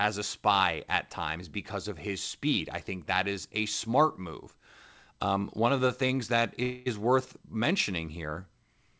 as a spy at times because of his speed. I think that is a smart move. Um, one of the things that is worth mentioning here